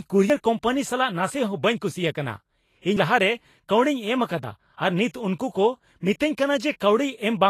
Courier company ᱥᱟᱞᱟᱜ ᱱᱟᱥᱮ ᱦᱚᱸ ᱵᱟᱹᱧ ᱠᱩᱥᱤ ᱟᱠᱟᱱᱟ ᱾ ᱤᱧ ᱞᱟᱦᱟ ᱨᱮ ᱠᱟᱹᱣᱰᱤᱧ ᱮᱢ ᱟᱠᱟᱫᱟ, ᱟᱨ ᱱᱤᱛ ᱩᱱᱠᱩ ᱠᱚ ᱢᱤᱛᱟᱹᱧ ᱠᱟᱱᱟ ᱡᱮ ᱠᱟᱹᱣᱰᱤ ᱮᱢ ᱵᱟᱝ